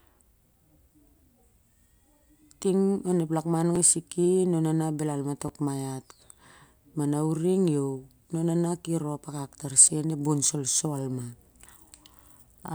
ting on ep lakman agsik i na naw na belal ma tok maiat naw na ki rop akak tar sen ep bon solsol na.